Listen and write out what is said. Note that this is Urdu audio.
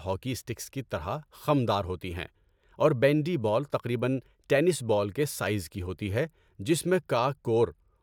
ہاکی اسٹکس کی طرح خم دار ہوتی ہیں اور بینڈی بال تقریباً ٹینس بال کے سائز کی ہوتی ہے جس میں کارک کور